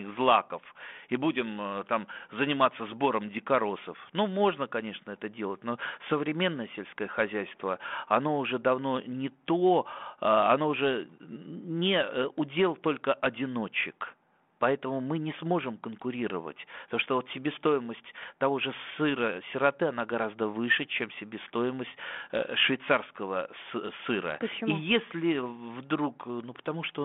злаков. И будем э, там за заниматься сбором дикоросов. Ну, можно, конечно, это делать, но современное сельское хозяйство, оно уже давно не то, а, оно уже не э, удел только одиночек. Поэтому мы не сможем конкурировать. Потому что вот себестоимость того же сыра сироты, она гораздо выше, чем себестоимость э, швейцарского сыра. Почему? И если вдруг, ну потому что